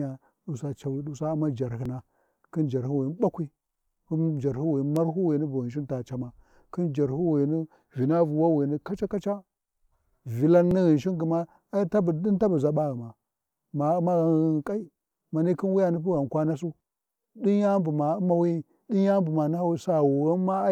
miya ɗusa cawi idusa Umma jarhyina, khon jarhywini be ɓakwi khin jarhyiwi marwhi wi Ghinsin ta cama, khin jarhyiwini, Viravuwawini kaca-kaca Vilan ni Ghinshin gma ci ɗin tabu zaɓaghima ma U’mma ghan ghan ghin ƙai, ma Umma pu wuyanu ghan kwa nasu, ɗin yani bu ma Ummau? ɗin yani buma nahawi’i ghamma